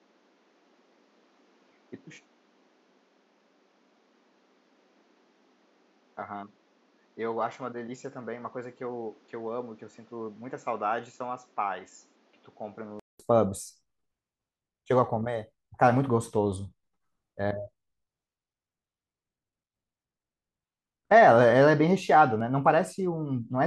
E tu- aham. Eu acho uma delícia também, uma coisa que eu, que eu amo, que eu sinto muita saudade, são as pies que tu compra nos pubs. Chegou a comer? Cara, é muito gostoso. É, é, ela, ela é bem recheada, né? Não parece um, não é